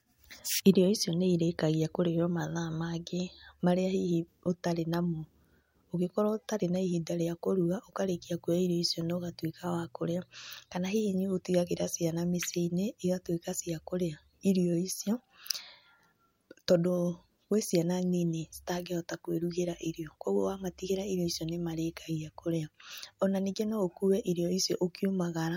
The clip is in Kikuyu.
Irio icio nĩ ĩrĩkagia kũrĩo mathaa mangĩ marĩa hihi ũtarĩ namo. Ũngĩkorwo ũtarĩ na ihinda rĩa kũruga ũkarĩkia kuoya irio icio nogatuĩka wa kũrĩa. Kana hihi nĩ ũtigagĩra ciana mĩciĩ-inĩ igatuĩka cia kũrĩa irio icio, tondũ gwĩ ciana nini citangĩhota kwĩrugĩra irio kwogwo wamatigĩra irio icio nĩmarĩkagia kũrĩa. Ona ningĩ no ũkue irio icio ũkiumagara